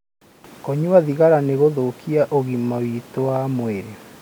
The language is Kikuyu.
Kũnyua thigara nĩ gũthũkagia ũgima witũ wa mwĩrĩ.